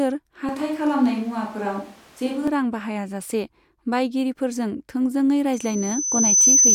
हाथाइ खालामनाय मुवाफोराव जेबो रां बाहायाजासे बायगिरिफोरजों थोंजोङै रायज्लायनो गनायथि होयो।